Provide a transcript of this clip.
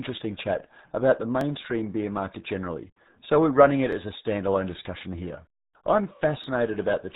interesting chat about the mainstream beer market generally, so we're running it as a standalone discussion here. I'm fascinated about the